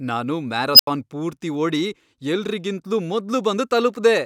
ನಾನು ಮ್ಯಾರಥಾನ್ ಪೂರ್ತಿ ಓಡಿ ಎಲ್ರಿಗಿಂತ್ಲೂ ಮೊದ್ಲು ಬಂದು ತಲುಪ್ದೆ.